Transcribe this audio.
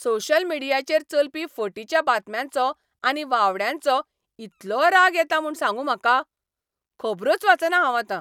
Social मिडियाचेर चलपी फटीच्या बातम्यांचो आनी वावड्यांचो इतलो राग येता म्हूण सांगूं म्हाका! खबरोच वाचना हांव आतां.